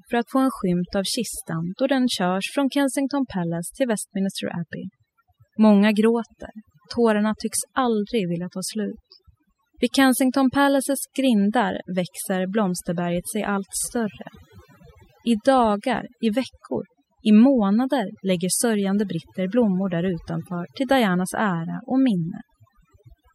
för att få en skymt av kistan då den körs från Kensington Palace till Westminster Abbey. Många gråter. Tårarna tycks aldrig vilja ta slut. Vid Kensington Palaces grindar växer blomsterberget sig allt större. I dagar, i veckor, i månader lägger sörjande britter blommor där utanför till Dianas ära och minne.